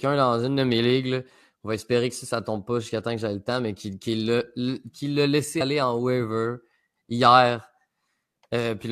dans une de mes ligues. on va espérer que ça, tombe pas jusqu'à temps que j'ai le temps, mais qui l'a laissé aller en waiver hier. Euh, puis